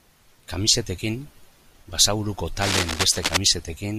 Kamisetekin, Basaburuko taldeen beste kamisetekin...